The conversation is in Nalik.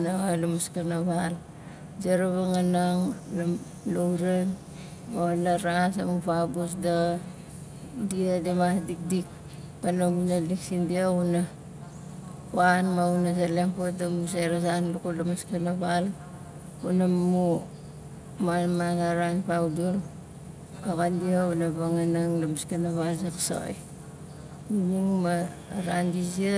nanga la maskana val a zera vangaanang lam- lauran o la ras amu fabus daxa dia dimas dikdik pana mu naalik zindia xxuna wan ma xuna zeleng fauwaat amu zera zan ka kula la maskana val wana mu malmanga ran faudul axan dia xuna vangaanang la maskana val zaksaxai xuning ma a ran di ziar